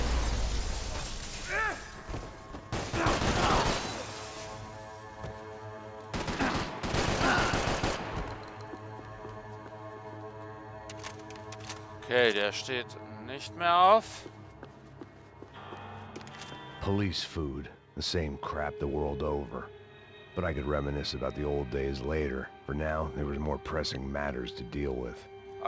der steht nicht mehr auf. Police food, the same crap the world over. But I could reminisce about the old days later. For now, there was more pressing matters to deal with.